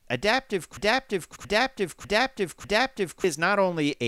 adaptive is not only a